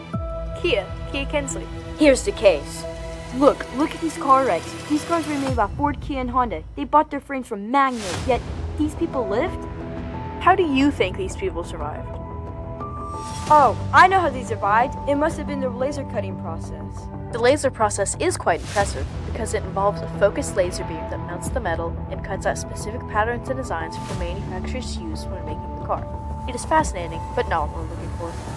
Kia, Kia Kensley. Here's the case. Look, look at these car wrecks. These cars were made by Ford, Kia, and Honda. They bought their frames from Magna, yet these people lived? How do you think these people survived? Oh, I know how they survived. It must have been the laser cutting process. The laser process is quite impressive because it involves a focused laser beam that melts the metal and cuts out specific patterns and designs for manufacturers to use when making the car. It is fascinating, but not what we're looking for.